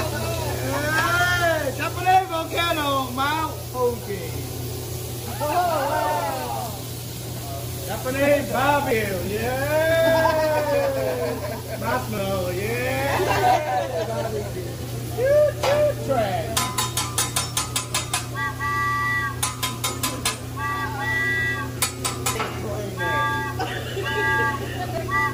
hey, Japanese volcano, Mount Fuji. Oh, wow. Japanese barbecue, yeah. Marshmallow, yeah. barbecue. Huge, huge